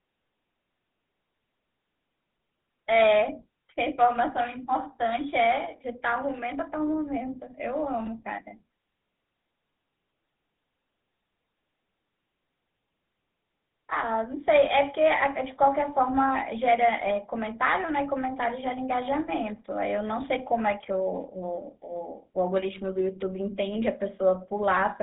É, porque a informação importante é de tal momento a tal momento. Eu amo, cara. Ah, não sei, é porque a- de qualquer forma gera é, comentário, né? Comentário gera engajamento. Aí Eu não sei como é que o, o, o, o algoritmo do YouTube entende a pessoa pular